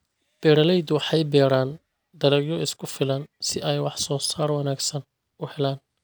Beeraleydu waxay beeraan dalagyo isku dhafan si ay wax-soosaar wanaagsan u helaan.